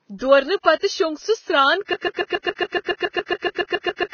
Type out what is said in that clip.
دوٗرنہٕ پتہٕ شوٚنگ سُہ سران